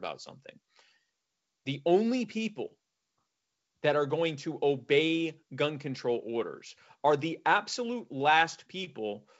about something. The only people that are going to obey gun control orders are the absolute last people